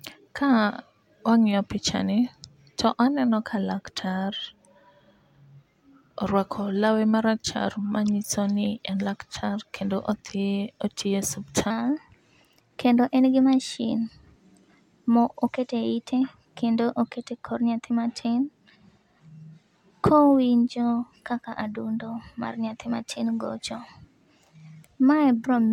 Ka wang'iyo picha ni to aneno ka laktar orwako lawe marachar manyiso ni en laktar kendo odhi otiye osipital. Kendo en gi mashin mo okete ite kendo okete koro nyathi matin , kowinjo kaka adundo mar nyathi matin gocho . Mae bro